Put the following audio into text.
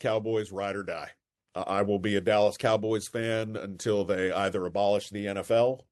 Cowboys ride or die. I I will be a Dallas Cowboys fan until they either abolish the NFL